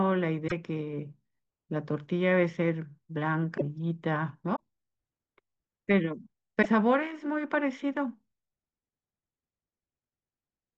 la idea de que la tortilla debe ser blanca, amarillita, ¿no? Pero, pero sabor es muy parecido.